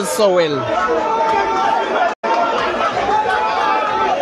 so well.